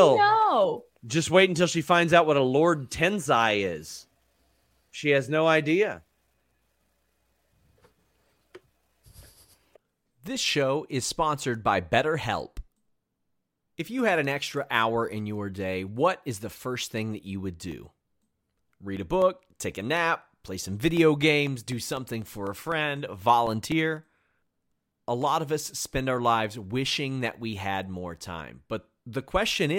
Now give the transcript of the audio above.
Phil, know. Just wait until she finds out what a Lord Tensai is. She has no idea. This show is sponsored by BetterHelp. If you had an extra hour in your day, what is the first thing that you would do? Read a book, take a nap, play some video games, do something for a friend, volunteer. A lot of us spend our lives wishing that we had more time, but the question